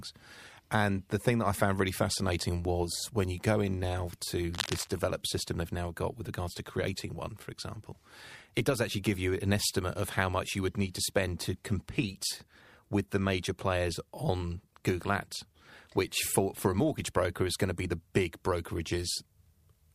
And the thing that I found really fascinating was when you go in now to this developed system they've now got with regards to creating one, for example, it does actually give you an estimate of how much you would need to spend to compete with the major players on Google Ads, which for, for a mortgage broker is going to be the big brokerages.